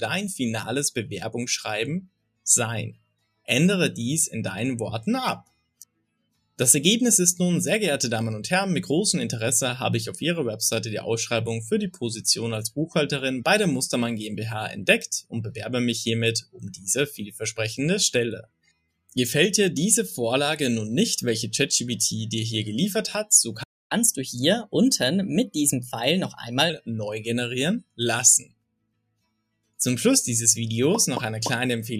dein finales Bewerbungsschreiben sein. Ändere dies in deinen Worten ab. Das Ergebnis ist nun, sehr geehrte Damen und Herren, mit großem Interesse habe ich auf Ihrer Webseite die Ausschreibung für die Position als Buchhalterin bei der Mustermann GmbH entdeckt und bewerbe mich hiermit um diese vielversprechende Stelle. Gefällt dir diese Vorlage nun nicht, welche ChatGPT dir hier geliefert hat, so kannst du hier unten mit diesem Pfeil noch einmal neu generieren lassen. Zum Schluss dieses Videos noch eine kleine Empfehlung